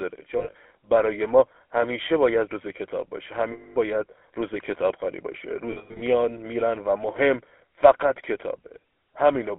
نداره چون برای ما همیشه باید روز کتاب باشه همیشه باید روز کتابخانی باشه روزا میان میرن و مهم فقط کتابه همینو